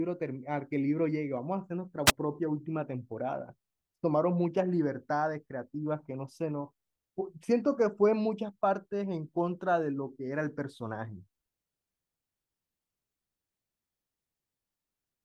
libro, term- a que el libro llegue, vamos a hacer nuestra propia última temporada. Tomaron muchas libertades creativas que no sé, no. fu- Siento que fue en muchas partes en contra de lo que era el personaje.